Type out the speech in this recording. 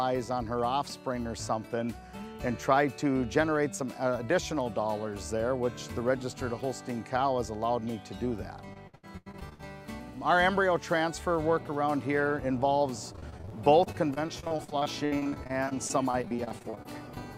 on her offspring or something and try to generate some additional dollars there, which the registered Holstein cow has allowed me to do that. Our embryo transfer work around here involves both conventional flushing and some IVF work.